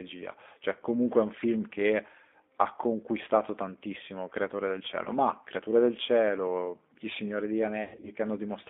regia, cioè comunque è un film che ha conquistato tantissimo Creatore del Cielo, ma Creatore del Cielo, I Signori degli Anelli che hanno dimostrato